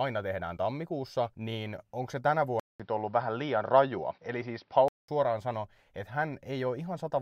aina tehdään tammikuussa, niin onko se tänä vuonna sitten ollut vähän liian rajua? Eli siis Powell suoraan sanoi, että hän ei ole ihan satavarma